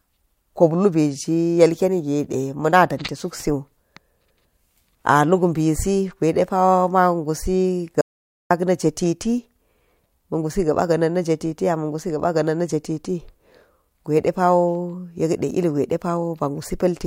kop lubi ji yelkeni gode ma̱na̱ ɗanti suk siwu, aluk bisi gwaiɗepa̱wo ma susi na̱k na̱ jetiti ma̱ gusi ga̱pa̱ ganan na jetiti ama gusi ga̱pa̱ ga̱na̱n na̱ jetiti, gwa̱iɗe pa̱wo yekde ilgwai depa̱wo ba̱ gusi paltiwu